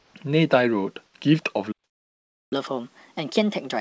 Neythai Road Gift of Love Home and Kian Teck Drive